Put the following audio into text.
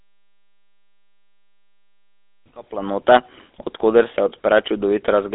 makadamska pot povede planinca do obronka planote, od koder se odpre čudovit